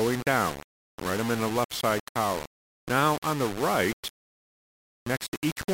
going down. Write them in the left side column. Now, on the right, next to each